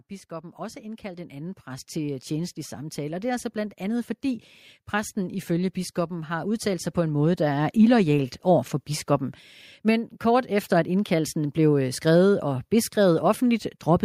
biskoppen også indkaldt en anden præst til tjenestelig samtale. Og det er altså blandt andet, fordi præsten ifølge biskoppen har udtalt sig på en måde, der er illoyalt over for biskoppen. Men kort efter, at indkaldelsen blev øh, skrevet og beskrevet offentligt, droppede